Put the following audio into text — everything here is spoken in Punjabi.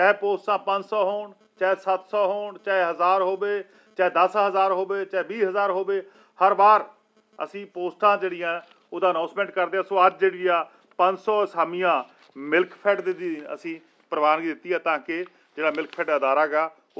ਚਾਹੇ ਪੋਸਟਾਂ 500 ਹੋਣ ਚਾਹੇ 700 ਹੋਣ ਚਾਹੇ 1000 ਹੋਵੇ ਚਾਹੇ 10000 ਹੋਵੇ ਚਾਹੇ 20000 ਹੋਵੇ ਹਰ ਵਾਰ ਅਸੀਂ ਪੋਸਟਾਂ ਜਿਹੜੀਆਂ ਉਹਦਾ ਅਨਾਉਂਸਮੈਂਟ ਕਰਦੇ ਆ ਸੋ ਅੱਜ ਜਿਹੜੀ ਆ 500 ਅਸਾਮੀਆਂ ਮਿਲਕ ਫੈਡ ਦੀ ਅਸੀਂ ਪ੍ਰਵਾਨਗੀ ਦਿੱਤੀ ਆ ਤਾਂ ਕਿ ਜਿਹੜਾ ਮਿਲਕ ਫੈਡ ਅਦਾਰਾਗਾ